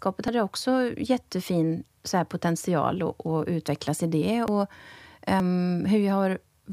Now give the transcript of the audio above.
hade jag också jättefin så här, potential att, att utvecklas i det. Och um, hur jag har